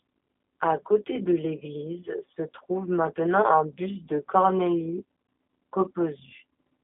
À côté de l'église se trouve maintenant un buste de Corneliu Coposu.